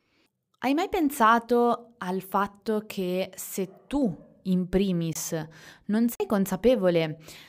Hai mai pensato al fatto che se tu in primis non sei consapevole